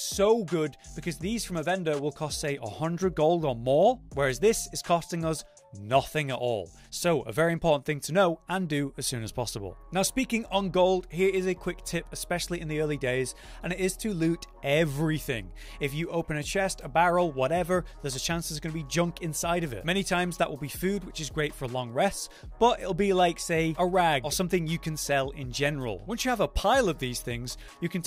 so good because these from a vendor will cost, say, 100 gold or more, whereas this is costing us nothing at all. So a very important thing to know and do as soon as possible. Now speaking on gold, here is a quick tip, especially in the early days, and it is to loot everything. If you open a chest, a barrel, whatever, there's a chance there's gonna be junk inside of it. Many times that will be food, which is great for long rests, but it'll be like say a rag or something you can sell in general. Once you have a pile of these things, you can